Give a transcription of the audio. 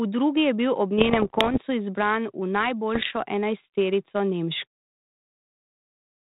V drugi je bil ob njenem koncu izbran v najboljšo enajsterico nemške bundeslige.